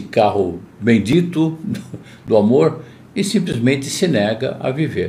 carro bendito do amor e simplesmente se nega a viver